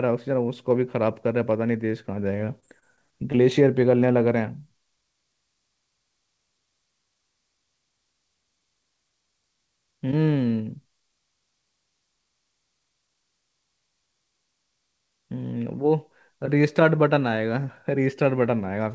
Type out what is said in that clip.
रहा है ऑक्सीजन उसको भी खराब कर रहा है पता नहीं देश कहाँ जाएगा ग्लेशियर पिघलने लग रहे हैं हम्म हम्म, वो रीस्टार्ट बटन आएगा रीस्टार्ट बटन आएगा